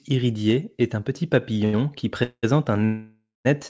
iridié est un petit papillon qui présente un net